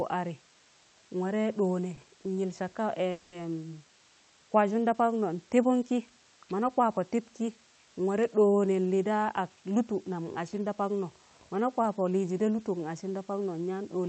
arịị nwarẹ dọọnẹ nyịl sakam kwazụm da pak nọ n'tịbụn kị mọna kwa pọ tịb kị nwarẹ dọọnẹ nlịda ag lụtụ nam n'asin da paaknọ mọna kwapọ lịịzị da lụtụm n'asịn da paakịn nyan dọọn